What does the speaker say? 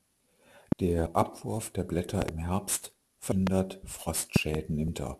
Der Abwurf der Blätter im Herbst verhindert Frostschäden im Winter.